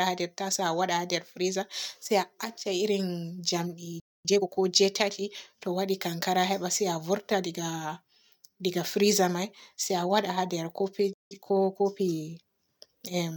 haa nder taso a waada haa nder friza se a acca irin jamdi jego ko jetati to waaɗi kankara se a vurta diga diga friza me say a waada haa nder kofeji ko kofi em